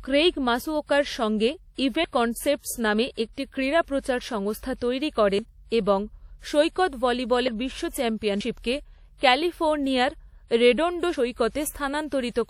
Craig মাসুওকার সঙ্গে 'event concepts' নামে একটি ক্রীড়া প্রচার সংস্থা তৈরী করেন এবং সৈকত ভলিবলের বিশ্ব চ্যাম্পিয়নশিপকে ক্যালিফোর্ণিয়ার রেডোণ্ডো সৈকতে স্থানান্তরিত